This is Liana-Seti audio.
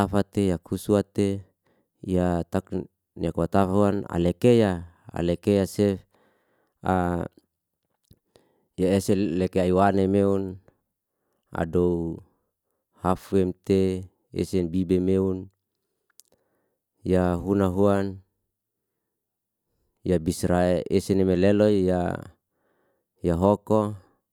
tafate, yak kuswate, ya takwa hoan, alekeya se ya esel lek aiwa ne meun, adou afwim te, esen bibe meun, ya huna huan, ya bisra eseni meleloi, ya hoko,